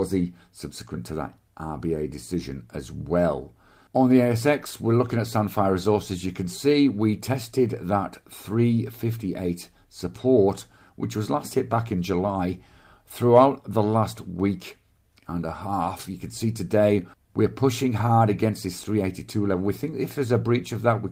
Aussie subsequent to that RBA decision as well. On the ASX, we're looking at Sandfire Resources. You can see we tested that 358 support, which was last hit back in July, throughout the last week and a half. You can see today we're pushing hard against this 382 level. We think if there's a breach of that, we